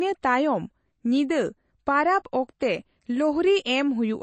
ᱛᱟᱭᱚᱢ ᱧᱤᱫᱟᱹ ᱯᱟᱨᱟᱵ ᱚᱠᱛᱮ ᱞᱳᱦᱽᱨᱤ ᱮᱢ ᱦᱩᱭᱩᱜᱼᱟ